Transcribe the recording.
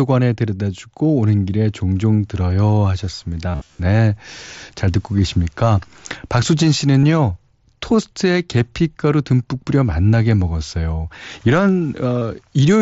도서관에 데려다주고 오는 길에 종종 들어요 하셨습니다. 네, 잘 듣고 계십니까? 박수진 씨는요 토스트에 계피가루 듬뿍 뿌려 만나게 먹었어요. 이런 어,